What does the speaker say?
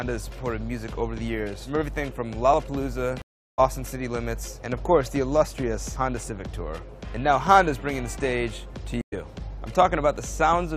has supported music over the years, from everything from Lollapalooza Austin City Limits, and of course, the illustrious Honda Civic Tour. And now Honda's bringing the stage to you. I'm talking about the Sounds